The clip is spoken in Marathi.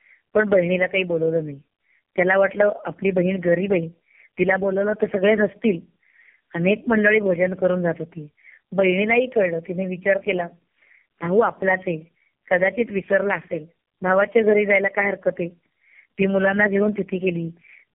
पण बहिणीला काही बोलवलं नाही त्याला वाटलं आपली बहीण गरीब आहे तिला बोलवलं तर सगळे हसतील अनेक मंडळी भोजन करून जात होती बहिणीलाही कळलं तिने विचार केला भाऊ आपलाच आहे कदाचित विसरला असेल भावाच्या घरी जायला काय हरकत आहे ती मुलांना घेऊन तिथे गेली